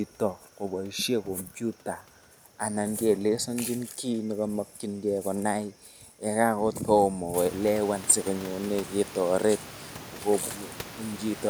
chito koboisyen komputa, anan kielezanchin kit nekimakyinken konai yekangotomo koelewan sikonyone ketoret kobun chito